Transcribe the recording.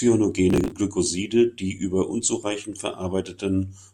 cyanogene Glycoside, die über unzureichend verarbeiteten